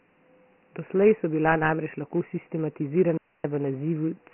Doslej so bila namreč lahko sistematizirana v nazivu